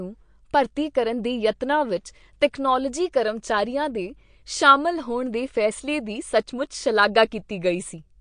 ਨੂੰ ਭਰਤੀ ਕਰਨ ਦੇ ਯਤਨਾਂ ਵਿੱਚ ਤਕਨਾਲੋਜੀ ਕਰਮਚਾਰੀ ਦੇ ਸ਼ਾਮਲ ਹੋਣ ਦੇ ਫੈਸਲੇ ਦੀ ਸੱਚਮੁੱਚ ਸ਼ਲਾਘਾ ਕੀਤੀ ਗਈ ਸੀ।